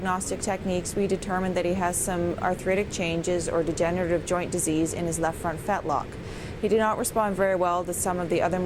diagnostic techniques, we determined that he has some arthritic changes or degenerative joint disease in his left front fetlock. He did not respond very well to some of the other